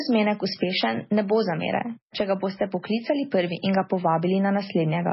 zmenek uspešen, ne bo zamere, če ga boste poklicali prvi in ga povabili na naslednjega.